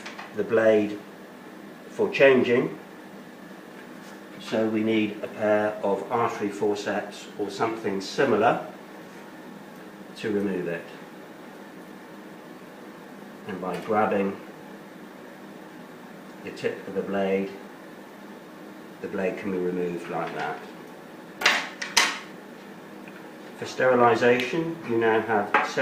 the blade for changing so we need a pair of artery forceps or something similar to remove it. And by grabbing the tip of the blade, the blade can be removed like that. For sterilisation, you now have